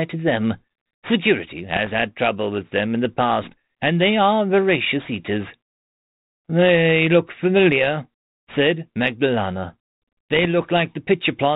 to them. Security has had trouble with them in the past, and they are voracious eaters. They look familiar, said Magdalena. They look like the pitcher plants